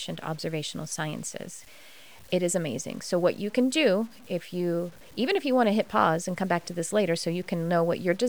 observational sciences. It is amazing. So, what you can do if you even if you want to hit pause and come back to this later so you can know what your